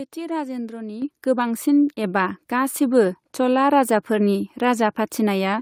सेथि राजेन्द्रनि गोबांसिन एबा गासिबो चला राजाफोरनि राजा फाथिनाया